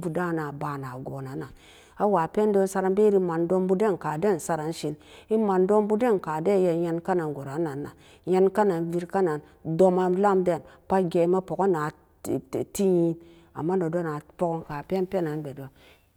bu dan ma ba na gona'a nan nan a wa pendon saren bee e man don bu den ka den e saran seen e man don bu den ka den e ma yen ke nen goo ran nan-nan ye'an kenen ver kenen do men laa den pat gee ma poki na tit ye'an amma nee don a pokin ka pen penan bee don